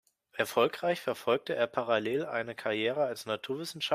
Erfolgreich verfolgte er parallel eine Karriere als Naturwissenschaftler